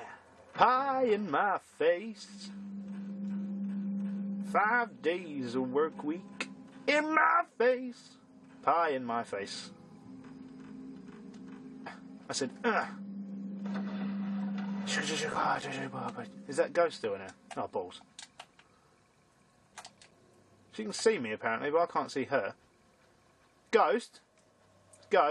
pie in my face. Five days a work week in my face. Pie in my face. I said, ugh. Ah, ah, is that ghost still in there? Oh, balls. She can see me apparently, but I can't see her. Ghost?